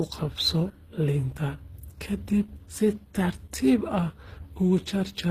qabso liinta, ka dibna si tartiib ah ugu jar jar